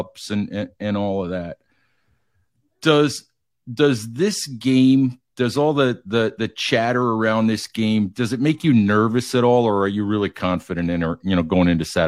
and and, and all of that. Does does this game does all the, the the chatter around this game does it make you nervous at all or are you really confident in or you know going into saturday